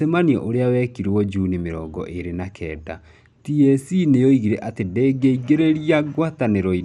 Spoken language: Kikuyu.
mũcemanio ũrĩa wekĩrirũo Juni mĩrongo ĩrĩ na kenda, TSC nĩ yoigire atĩ ndĩngĩĩingĩria ngwatanĩro-inĩ